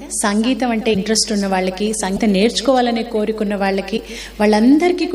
సంగీతం అంటే ఇంట్రెస్ట్ ఉన్న వాళ్ళకి సంగీతం నేర్చుకోవాలనే కోరుకున్న వాళ్ళకి వాళ్ళందరికీ